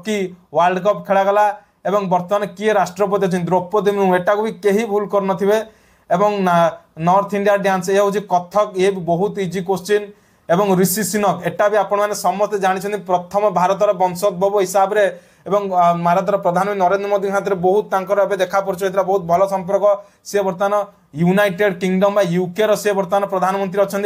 hockey world কপ খেলাগলা এবং বর্তমানে কিয়ে রাষ্ট্রপতি অনেক দ্রৌপদী মুর্মু এটা বি কেহি ভুল করুনথিবে এবং নর্থ ইন্ডিয়া ডান্স এ হচ্ছে কথক ইয়ে বহুত ইজি কোশ্চিন এবং ঋষি সিনক এটা বি আপনার সমস্তে জাঁচান প্রথম ভারতের বংশোদ্ভব হিসাবে এবং ভারতের প্রধানমন্ত্রী নরেন্দ্র মোদী হাতের বহু তাঁর এবার দেখা পড়ছে হয়েছিল বহু ভালো সম্পর্ক সে বর্তমান ইউনাইটেড কিংডম বা ইউকে সি বর্তমান প্রধানমন্ত্রী অনেক